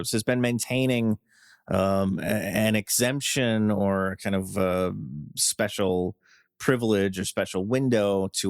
has been maintaining um, an exemption or kind of a uh, special privilege or special window to